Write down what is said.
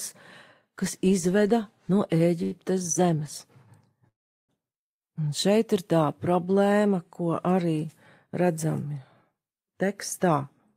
kas izveda no Ēģiptes zemes. Un šeit ir tā problēma, ko arī redzam tekstā